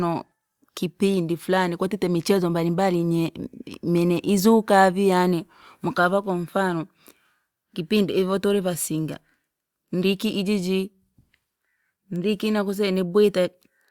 kipindi fulani kwakite michezo mbalimbali mwe- mweneizuka vii yani, mukava kwa mfano, kipindi iko turi vasinga, ndiki ijiji, ndiki nakusire nibwita,